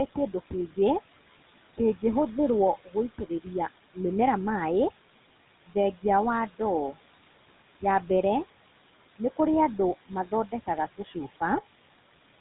kĩndũ kĩngĩ kĩngĩhũthĩrwo gũitĩrĩria mĩmera maaĩ thengia wa ndoo. Ya mbere, nĩ kũrĩ andũ mathondekaga tũcuba,